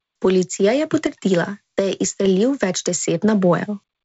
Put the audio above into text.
Policija je potrdila, da je izstrelil več deset nabojev.